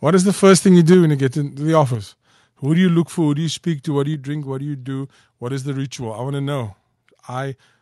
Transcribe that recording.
What is the first thing you do when you get into the office? Who do you look for? Who do you speak to? What do you drink? What do you do? What is the ritual? I want to know. I